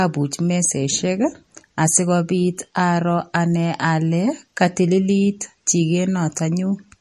akabuuch mesosiek asikobiit aroor ane ale ketililit chikeet notoon nyuun.